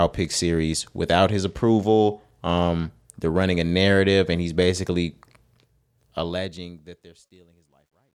biopic series without his approval. Um, they're running a narrative, and he's basically alleging that they're stealing his life rights